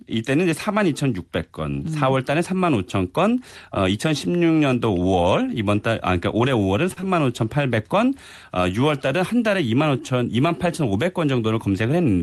이때는 이제 4 2,600건, 음. 4월 달에 3 5 0 0 0 건, 어 2016년도 5월 이번 달, 아 그러니까 올해 5월은 3 5,800건, 어 6월 달은 한 달에 2 5 0 0 0 2 8,500건 정도를 검색을 했는데